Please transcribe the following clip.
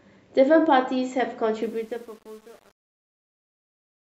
different parties have contributed proposals on how to tweak it